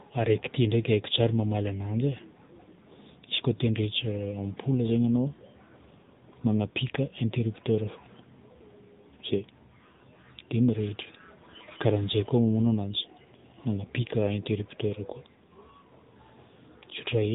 Araika ty ndraika haiko tsara mamaly ananjy e. Izy koa te handrehitra ampoule zaigny anao, magnapika intérrupteur fô, izay, dia mirehitra. Karan'izay koa mamono ananjy, manapika intérrupteur koa.